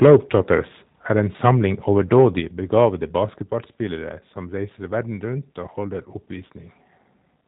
Globetrotters er en samling overdådig begavede basketballspillere som reiser verden rundt og holder oppvisning.